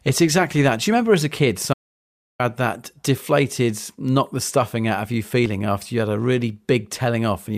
It's exactly that. Do you remember as a kid, had that deflated, knock the stuffing out of you feeling after you had a really big telling off and